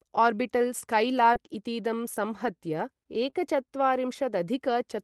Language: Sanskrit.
आर्बिटल् स्कै लार्क् इतीदं संहत्य एकचत्वारिंशदधिक